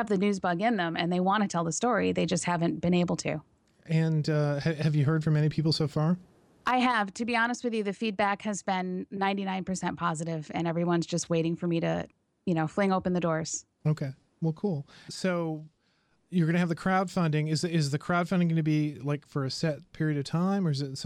the news bug in them and they want to tell the story. They just haven't been able to. And uh, ha- have you heard from any people so far? I have. To be honest with you, the feedback has been 99% positive, and everyone's just waiting for me to you know, fling open the doors. Okay. Well, cool. So you're going to have the crowdfunding. Is is the crowdfunding going to be like for a set period of time, or is it